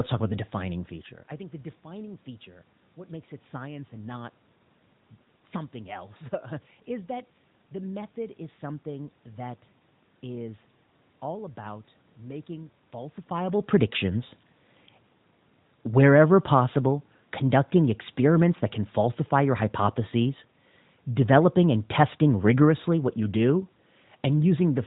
Let's talk about the defining feature. I think the defining feature, what makes it science and not something else, is that the method is something that is all about making falsifiable predictions wherever possible, conducting experiments that can falsify your hypotheses, developing and testing rigorously what you do, and using the